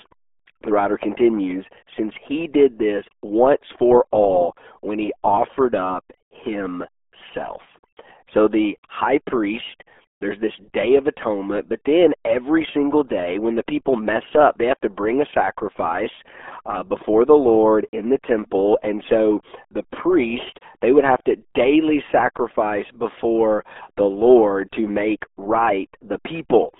The writer continues, since he did this once for all when he offered up himself. So the high priest, there's this day of atonement, but then every single day when the people mess up, they have to bring a sacrifice uh, before the Lord in the temple. And so the priest, they would have to daily sacrifice before the Lord to make right the people.